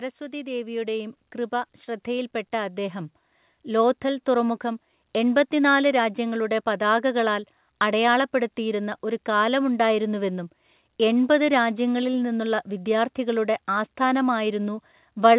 സരസ്വതി ദേവിയുടെയും കൃപ ശ്രദ്ധയിൽപ്പെട്ട അദ്ദേഹം, ലോഥൽ തുറമുഖം എണ്‍പത്തിനാല് രാജ്യങ്ങളുടെ പതാകകളാൽ അടയാളപ്പെടുത്തിയിരുന്ന ഒരു കാലമുണ്ടായിരുന്നുവെന്നും എണ്‍പത് രാജ്യങ്ങളിൽ നിന്നുള്ള വിദ്യാർത്ഥികളുടെ ആസ്ഥാനമായിരുന്നു